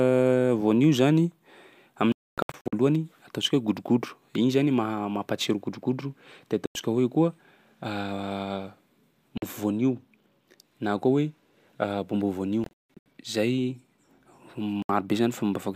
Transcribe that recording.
voanio zany, amin'ny sakafo voalohany ataontsika hoe godrogodro, igny zany ma- mampatsiro godrogodro. De ataontsika hoe koa mofo voanio na koa hoe bonbon voanio, zay marobe zany fomba fak-